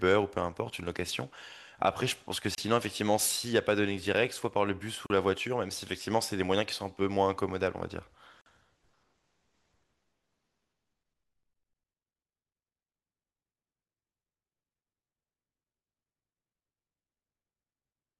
ou peu importe, une location. Après, je pense que sinon effectivement, s'il n'y a pas de ligne directe, soit par le bus ou la voiture, même si effectivement c'est des moyens qui sont un peu moins incommodables, on va dire.